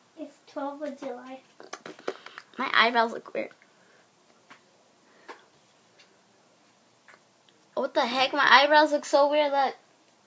It's 12th of July. My eyebrows look weird. What the heck? My eyebrows look so weird Look.